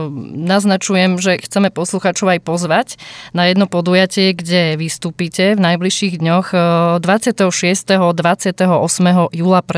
naznačujem, že chceme posluchačov aj pozvať na jedno podujatie, kde vystúpite v najbližších dňoch. E, 26. 28. júla